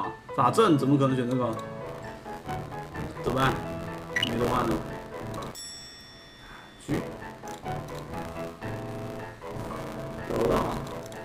法阵怎么可能选这个？怎么办？没得换了。狙，有得到吗？